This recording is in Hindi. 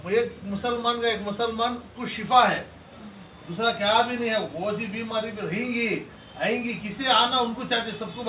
एक मुसलमान का एक मुसलमान को शिफा है दूसरा क्या भी नहीं है वो सी बीमारी भी रहेंगी आएंगी किसे आना उनको चाहते सबको